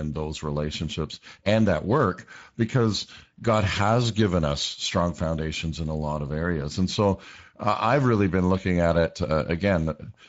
in those relationships and at work because God has given us strong foundations in a lot of areas. And so uh, I've really been looking at it uh, again,